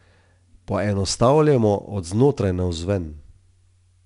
Poenostavljamo od znotraj navzven.